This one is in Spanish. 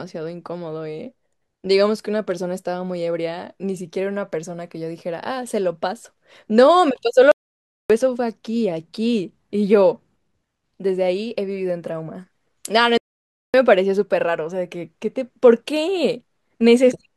demasiado incómodo, ¿eh? Digamos que una persona estaba muy ebria, ni siquiera una persona que yo dijera, ah, se lo paso. No, me pasó lo beso fue aquí, aquí, y yo, desde ahí he vivido en trauma. No, no en me pareció súper raro, o sea, de que, ¿qué te, por qué? Necesito,